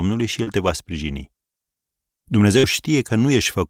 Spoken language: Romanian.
Domnului și El te va sprijini. Dumnezeu știe că nu ești făcut